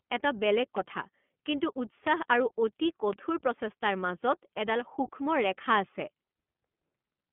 এটা বেলেগ কথা, কিন্তু উৎসাহ আৰু অতি কঠোৰ প্ৰচেষ্টাৰ মাজত এডাল সূক্ষ্ম ৰেখা আছে।